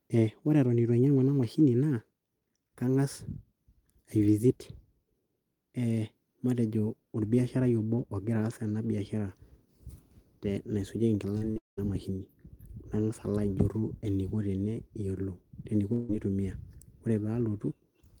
Ore eton eitu ainyang'u enamashini naa, kang'as ai visit e matejo orbiasharai obo ogira aas enabiashara naisujieki inkilani mashini. Nang'asa alo ajorru eniko teneyiolo eniko teneitumia. Ore palotu,